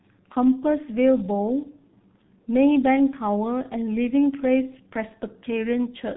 Compassvale Bow Maybank Tower and Living Praise Presbyterian